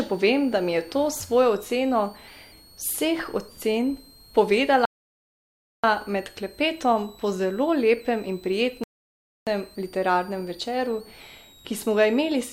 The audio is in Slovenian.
povem, da mi je to svojo oceno vseh ocen povedala med klepetom po zelo lepem in prijetnem literarnem večeru, ki smo ga imeli